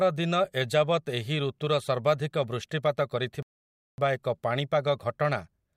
ଦିନ ଏଯାବତ୍ ଏହି ଋତୁର ସର୍ବାଧିକ ବୃଷ୍ଟିପାତ କରିଥିବା ଏକ ପାଣିପାଗ ଘଟଣା